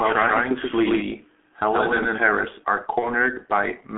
While trying to flee, Helen and Paris are cornered by